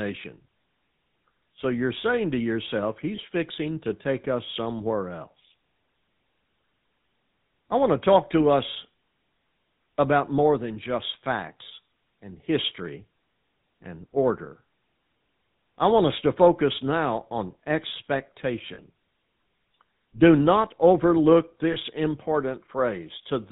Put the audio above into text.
So you're saying to yourself, He's fixing to take us somewhere else. I want to talk to us about more than just facts and history and order. I want us to focus now on expectation. Do not overlook this important phrase to